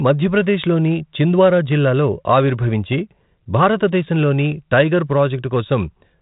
మధ్యప్రదేశ్లోని చింద్వారా జిల్లాలో ఆవిర్భవించి, భారతదేశంలోని టైగర్ ప్రాజెక్ట్ కోసం